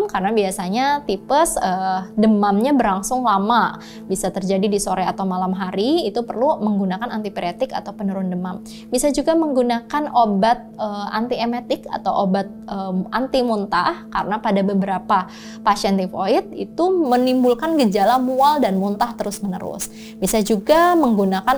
karena biasanya tipes uh, demamnya berlangsung lama, bisa terjadi di sore atau malam hari, itu perlu menggunakan antipiretik atau penurun demam. Bisa juga menggunakan obat anti eh, antiemetik atau obat um, eh, anti muntah karena pada beberapa pasien tifoid itu menimbulkan gejala mual dan muntah terus-menerus. Bisa juga menggunakan